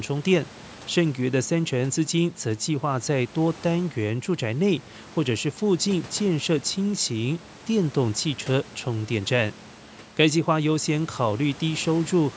充电，剩余的三成资金则计划在多单元住宅内或者是附近建设轻型电动汽车充电站。该计划优先考虑低收入